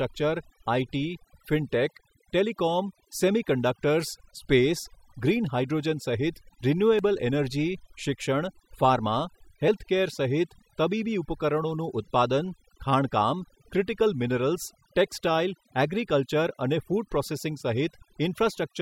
infrastructure, IT, fintech, telecom, semiconductors, space, green hydrogen સહિત renewable energy, શિક્ષણ, pharma, healthcare સહિત તબીબી ઉપકરણોનું ઉત્પાદન, ખાણકામ, ક્રિટિકલ મિનરલ્સ, ટેક્સટાઇલ, એગ્રીકલ્ચર અને ફૂડ પ્રોસેસિંગ સહિત ઈન્ફ્રાસ્ટ્રક્ચરના